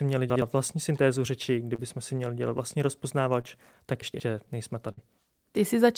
měli dělat vlastní syntézu řeči, kdybychom si měli dělat vlastní rozpoznávač, tak ještě nejsme tady. Ty jsi